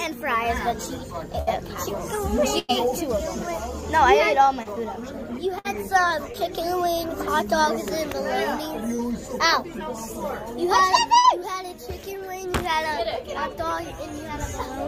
and fries, but she ate She ate two of them. No, I ate all my food actually. You had some chicken wings, hot dogs, and bologna. Ow! Oh. You had you had a chicken wing, you had a hot dog, and you had a